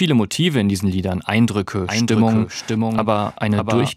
viele Motive in diesen Liedern, Eindrücke, Stimmungen, aber eine durchgehende